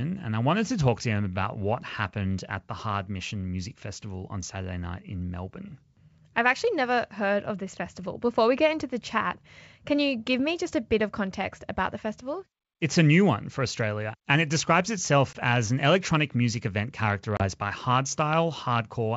and I wanted to talk to him about what happened at the Hard Mission Music Festival on Saturday night in Melbourne. I've actually never heard of this festival. Before we get into the chat, can you give me just a bit of context about the festival? It's a new one for Australia, and it describes itself as an electronic music event characterized by hardstyle, hardcore,